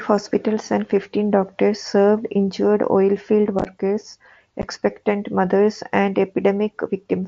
hospitals and fifteen doctors served injured oilfield workers, expectant mothers, and epidemic victims.